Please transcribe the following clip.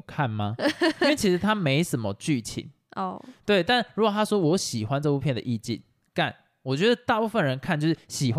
看吗？因为其实他没什么剧情 哦，对。但如果他说我喜欢这部片的意境，干，我觉得大部分人看就是喜